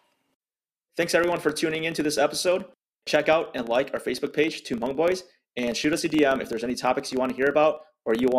Thanks everyone for tuning in to this episode. Check out and like our Facebook page, Two Hmong Boys, and shoot us a DM if there's any topics you want to hear about or you